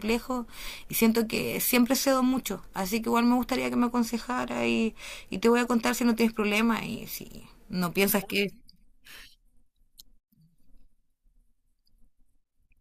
complejo y siento que siempre cedo mucho, así que igual me gustaría que me aconsejara y, y te voy a contar si no tienes problema y si no piensas que...